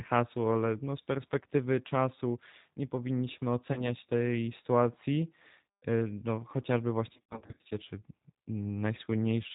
hasło, ale no z perspektywy czasu nie powinniśmy oceniać tej sytuacji. Y, no, chociażby właśnie w kontekście, czy najsłynniejsza